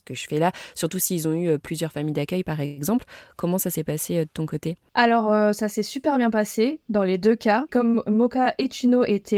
que je fais là Surtout s'ils ont eu euh, plusieurs familles d'accueil, par exemple. Comment ça s'est passé de ton côté Alors, ça s'est super bien passé dans les deux cas. Comme Moka et Chino étaient